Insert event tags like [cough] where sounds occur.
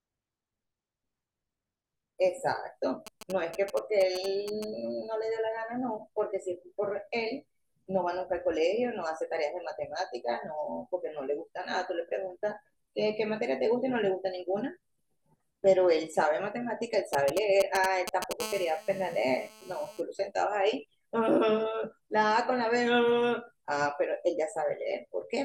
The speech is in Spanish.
Exacto. No es que porque él no le dé la gana, no, porque si es por él, no va nunca al colegio, no hace tareas de matemáticas, no, porque no le gusta nada. Tú le preguntas qué, qué materia te gusta y no le gusta ninguna pero él sabe matemática, él sabe leer, ah, él tampoco quería aprender a leer, no, tú lo sentabas ahí, [laughs] ah, la A con la B, [laughs] ah, ah, pero él ya sabe leer, ¿por qué?